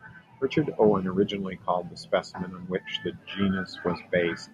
Richard Owen originally called the specimen on which the genus was based